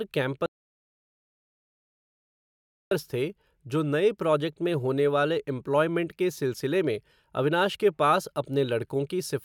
campus labours थे, जो नये प्रोजेक्ट में होने वाले एम्प्लॉयमेन्ट के सिलसिले में, अविनाश के पास, अपने लडक़ों की